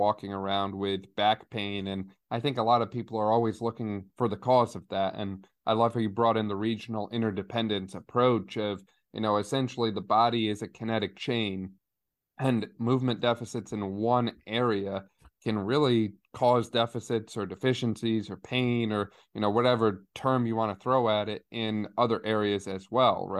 walking around with back pain. And I think a lot of people are always looking for the cause of that. And I love how you brought in the regional interdependence approach of, you know, essentially the body is a kinetic chain and movement deficits in one area can really cause deficits or deficiencies or pain or you know whatever term you want to throw at it in other areas as well